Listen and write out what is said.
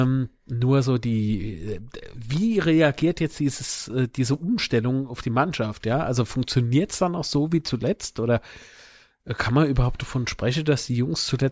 Ähm, nur so die, äh, wie reagiert jetzt dieses, äh, diese Umstellung auf die Mannschaft, ja? Also funktioniert's dann auch so wie zuletzt oder äh, kann man überhaupt davon sprechen, dass die Jungs zuletzt